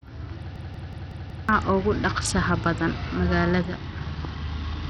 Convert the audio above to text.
maxaa ugu dhaqsaha badan magaalada